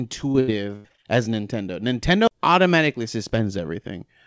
intuitive as Nintendo. Nintendo automatically suspends everything.